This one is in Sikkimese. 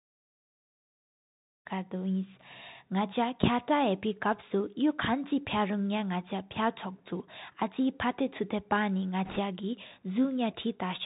ནག་ཆ་ཁཏ་ཡེ་ཕ་ཁབ་གསུ་ཡུག་ཁང་གཅིག་བཀར། ཕ་རུང་ནག་ཆ་ཕའོ་ཟླུའི་ཆོས་རྒྱ་ཨིན་འདུག་ཨེ་ཧེ་མས་འགྲིལ་ས་མཐའ་བདག་པ། པ་ནི་ནག་ཆ་གི་ཟུ་ཡ་ཐིག་ཏ་ཧ་སེ་ཨིནས།